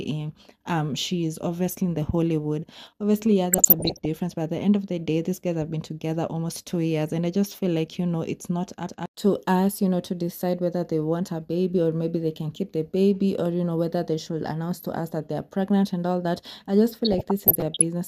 in um she's obviously in the Hollywood. Obviously, yeah, that's a big difference. But at the end of the day, these guys have been together almost two years, and I just feel like you know it's not up to us, you know, to decide whether they want a baby or maybe they can keep the baby or you know whether they should announce to us that they are pregnant and all that. I just feel like this is their business,